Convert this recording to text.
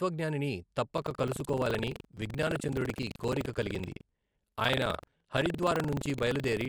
తత్వజ్ఞానిని తప్పక కలుసుకోవాలని విజ్ఞానచంద్రుడికి కోరిక కలిగింది. ఆయన హరిద్వారం నుంచి బయలుదేరి